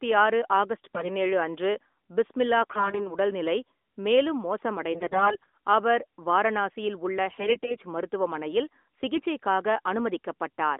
ஆறு ஆகஸ்ட் பதினேழு அன்று பிஸ்மில்லா கானின் உடல்நிலை மேலும் மோசமடைந்ததால், அவர் வாரணாசியில் உள்ள ஹெரிடேஜ் மருத்துவமனையில் சிகிச்சைக்காக அனுமதிக்கப்பட்டார்.